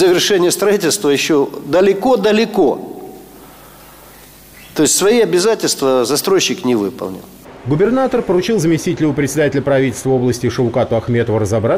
завершение строительства еще далеко-далеко. То есть свои обязательства застройщик не выполнил. Губернатор поручил заместителю председателя правительства области Шаукату Ахметову разобраться